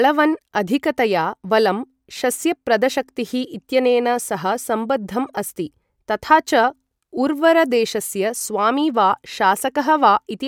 वळवन् अधिकतया वलम् शस्यप्रदशक्तिः इत्यनेन सह सम्बद्धम् अस्ति, तथा च उर्वरदेशस्य स्वामी वा शासकः वा इति